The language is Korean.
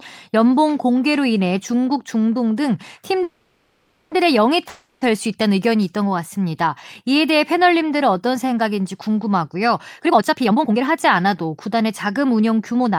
연봉 공개로 인해 중국, 중동 등 팀들의 영입 될 수 있다는 의견이 있던 것 같습니다. 이에 대해 패널님들은 어떤 생각인지 궁금하고요. 그리고 어차피 연봉 공개를 하지 않아도 구단의 자금 운영 규모나